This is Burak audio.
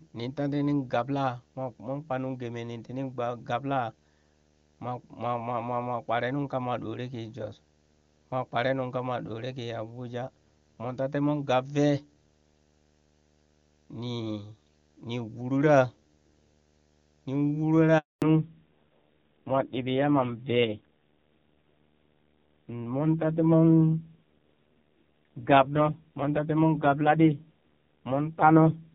nin ta tinin gabla mwa mon kpa nungeme nin tinin gba gabla mwa mwa mwa mwa kperee nung ka mwa ɗore ki jos moh kperee nung ka mwa ɗore ki abuja moon ta tii moon gab vee nii ni uriria, nii uriria nu moon ɗiɓi yama vee mong tati mong gab nu mong tati mong gab laɗi mon tanu.